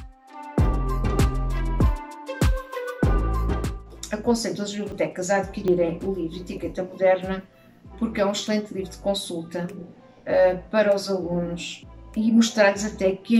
Aconselho as bibliotecas a adquirirem o livro Etiqueta Moderna, porque é um excelente livro de consulta eh, para os alunos e mostrar-lhes até que